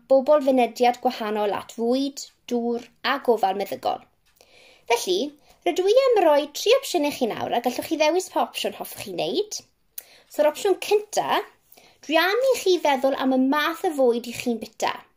bobl fynediad gwahanol at fwyd, dŵr a gofal meddygol. Felly, Rydw i am roi tri opsiwn i chi nawr a gallwch chi ddewis pa opsiwn hoffwch chi wneud. So, opsiwn cyntaf, dwi am i chi feddwl am y math y fwyd i chi'n byta.